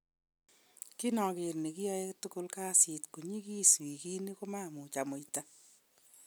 Inoker nekiyoe tugul kasit konyigis wikini komamuch amuita.